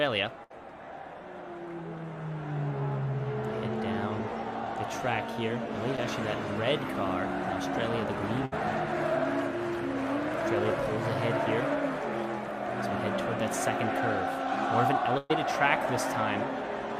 Australia. Head down the track here. Malaysia actually that red car, and Australia the green one. Australia pulls ahead here. So we head toward that second curve. More of an elevated track this time,